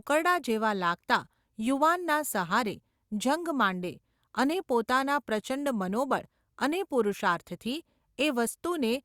છોકરડા જેવા લાગતા, યુવાનના સહારે, જંગ માંડે, અને પોતાના પ્રચંડ મનોબળ, અને પુરુષાર્થથી, એ વસ્તુને,